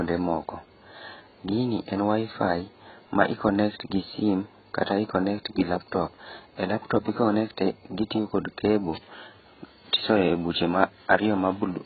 kwonde moko. Gini en Wi-Fi, ma i connect gi sim, kata i connect gi laptop. E laptop i connect e gitiyo kod cable tisoe e buche ma ariyo ma blue